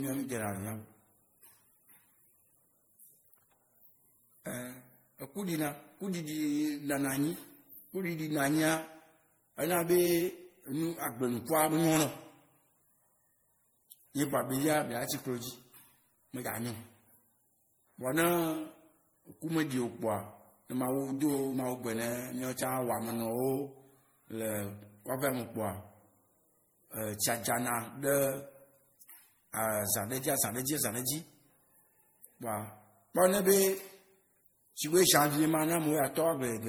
míawo mí dena le mía gbɔ. eku ɖina, eku ɖiɖi na na anyi. Kuɖiɖi nɔ ayia, ena be enu- agblenukua me nyo nao. Ye kpoa be- yea be la tsi kpo dzi. Me dza anyo oo. Vɔ ne eku me ɖi o pkoa, ne Mawu do Mawu gbe me mía wɔamenɔwó le kɔƒea me kpoa, etia dza na ɖe azã ɖe dzi azã ɖe dzi azã ɖe dzi. Kpoa kpɔ ne nye be sigbe janvier mawó nene, amewo ya tɔ agble dede